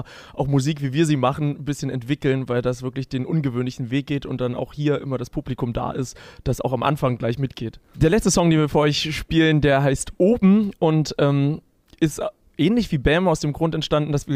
auch Musik, wie wir sie machen, ein bisschen entwickeln, weil das wirklich den ungewöhnlichen Weg geht und dann auch hier immer das Publikum da ist, das auch am Anfang gleich mitgeht. Der letzte Song, den wir für euch spielen, der heißt Oben und ähm, ist ähnlich wie BAM aus dem Grund entstanden, dass wir